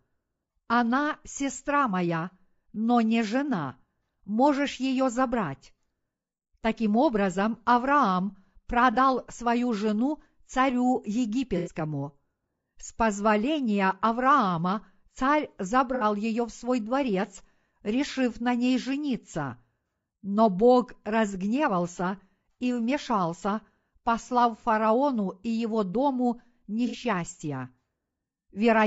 «Она сестра моя, но не жена, можешь ее забрать». Таким образом, Авраам продал свою жену царю египетскому. С позволения Авраама царь забрал ее в свой дворец, решив на ней жениться. Но Бог разгневался и вмешался – послав фараону и его дому несчастья.